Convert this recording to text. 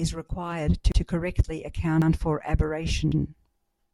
is required to correctly account for aberration.